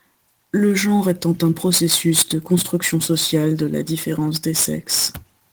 Le genre étant un processus de construction sociale de la différence des sexes.